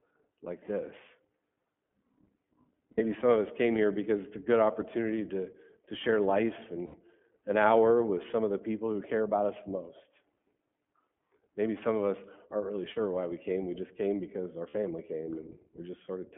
like this. Maybe some of us came here because it's a good opportunity to, to share life and an hour with some of the people who care about us the most. Maybe some of us aren't really sure why we came. We just came because our family came and we just sort of